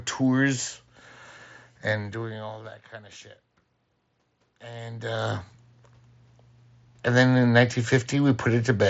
saboteurs and doing all that kind of shit. And uh, and then in 1950 we put it to